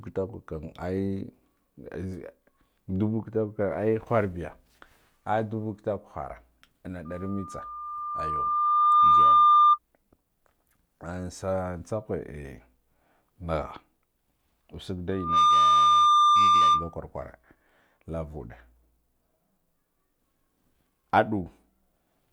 kitakwe kandai duba kitakwe kam ai khur biye ah duba kitakwe khura anna dari mitsa ayu zeyam, an sa tsakhew en an usag da enna da ngig lava pda kwar kwara lava wadde, adu